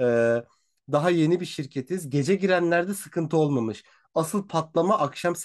e, daha yeni bir şirketiz. Gece girenlerde sıkıntı olmamış. Asıl patlama akşam